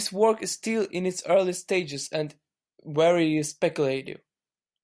This work is still in its early stages and very speculative.